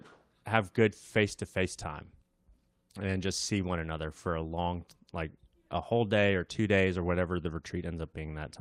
have good face to face time, and just see one another for a long, like a whole day or two days or whatever the retreat ends up being that